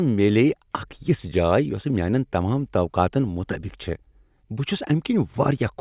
میلییہ اکھ یژھ جاے یۄس میٛانین تمام توقاہن مطٲبق چھےٚ، بہٕ چھس امہ کِنۍ واریاہ